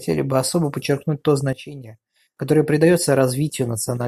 хотели бы особо подчеркнуть то значение, которое придается развитию национального